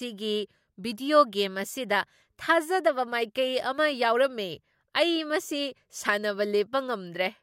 ꯃꯁꯤꯒꯤ video game ꯑꯁꯤꯗ ꯊꯥꯖꯗꯕ ꯃꯥꯏꯀꯩ ꯑꯃ ꯌꯥꯎꯔꯝꯃꯦ ꯫ ꯑꯩ ꯃꯁꯤ ꯁꯥꯅꯕ ꯂꯦꯞꯄ ꯉꯝꯗ꯭ꯔꯦ !